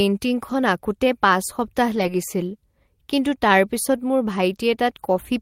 পেইণ্টিংখন আঁকোতে পাঁচ সপ্তাহ লাগিছিল কিন্তু তাৰপিছত মোৰ ভাইটিয়ে তাত কফি